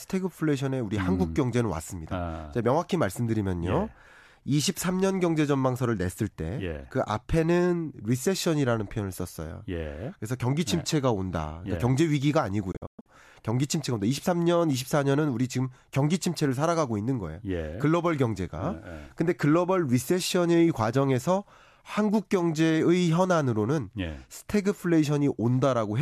스태그플레이션에 우리 음. 한국 경제는 왔습니다. 아. 명확히 말씀드리면요. 예. 23년 경제 전망서를 냈을 때그 예. 그 앞에는 리세션이라는 표현을 썼어요. 예. 그래서 경기 침체가 네. 온다. 그러니까 예. 경제 위기가 아니고요. 경기 침체가 온다. 23년, 24년은 우리 지금 경기 침체를 살아가고 있는 거예요. 예. 글로벌 경제가. 예, 예. 근데 글로벌 리세션의 과정에서 한국 경제의 현안으로는 예. 스태그플레이션이 온다라고